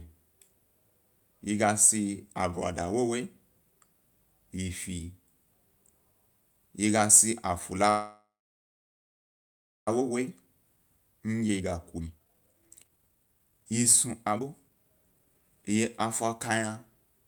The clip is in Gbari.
yi ga si aḃwada wowoyi yifi, yi si afula wowoyi ndye yi ga kunyi, snu abo, yi afa ka yna